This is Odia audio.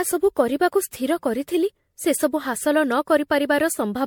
ଯାହାସବୁ କରିବାକୁ ସ୍ଥିର କରିଥିଲି, ସେସବୁ ହାସଲ ନକରିପାରିବାର ସମ୍ଭାବନା